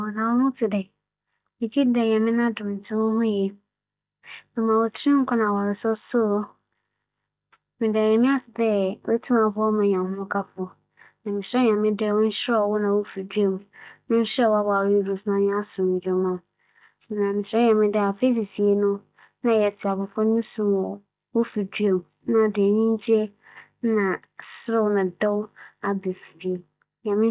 bedzi nkͻmbͻ. Nyame